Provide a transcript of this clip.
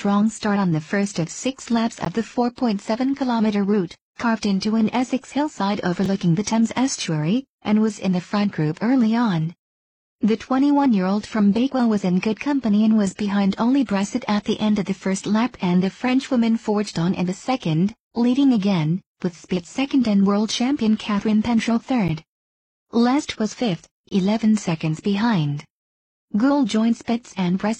strong start on the first of six laps of the 4.7-kilometer route, carved into an Essex hillside overlooking the Thames estuary, and was in the front group early on. The 21-year-old from Bakewell was in good company and was behind only Bresset at the end of the first lap and the Frenchwoman forged on in the second, leading again, with Spitz second and world champion Catharine Pendrel third. Last was fifth, 11 seconds behind. Gould joined Spitz and Bresset